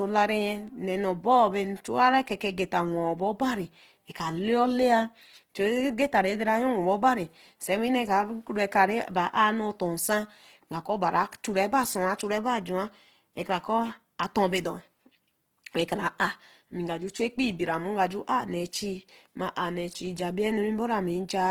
olari-yi nne-ne obor be chua agita we obor bari reka olai-olai chu agita redre-yo we bor bari, sa winee ka kruu-ɛka reba ae nee otor nsa we kra aa. Ami nga ju chu ɛkpii bɛramuwe aa nee ɛchi jabie enu nboru ami ɛja